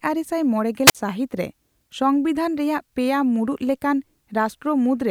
ᱜᱮᱞᱟᱨᱮᱥᱟᱭ ᱢᱚᱲᱮᱜᱮᱞ ᱥᱟᱦᱤᱛ ᱨᱮ ᱥᱚᱸᱵᱤᱫᱷᱟᱱ ᱨᱮᱭᱟᱜ ᱯᱮᱭᱟ ᱢᱩᱬᱩᱛ ᱞᱮᱠᱟᱱ ᱨᱮᱥᱴᱨᱚ ᱢᱩᱫᱽ